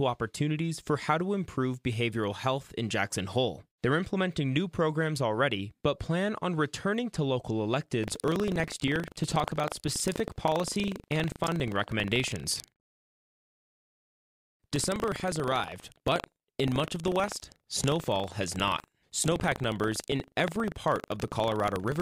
opportunities for how to improve behavioral health in Jackson Hole. They're implementing new programs already, but plan on returning to local electeds early next year to talk about specific policy and funding recommendations. December has arrived, but in much of the West, snowfall has not. Snowpack numbers in every part of the Colorado River